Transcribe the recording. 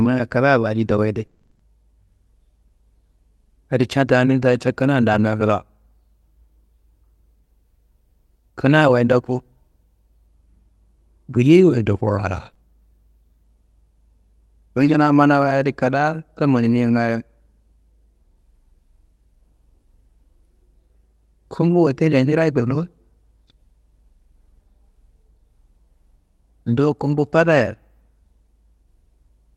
njirnummaya kina wadi dowuyide. Adi ca ta ni ta kina damia ngilawo, kina wayi nda ku, biyei wayi ndokuwa glawo. Wuyi kina mana wuya di kadaaro mananiya ngaayo, kumbu hotelya njirayi ngulluwunu ndo kumbu fadaya.